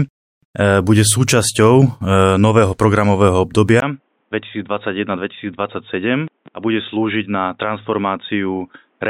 Bude súčasťou nového programového obdobia 2021-2027 a bude slúžiť na transformáciu